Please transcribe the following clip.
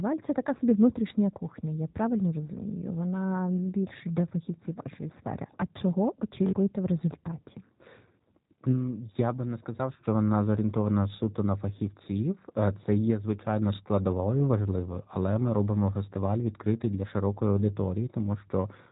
це така собі внутрішня кухня, я правильно розумію? Вона більше для фахівців вашої сфери. А чого очікуєте в результаті? Я би не сказав, що вона зорієнтована суто на фахівців. Е, це є звичайно складовою важливою, але ми робимо фестиваль відкритий для широкої аудиторії, тому що